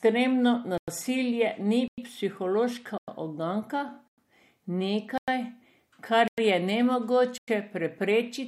Ekstremno nasilje ni psihološka uganka, nekaj, kar je nemogoče preprečiti,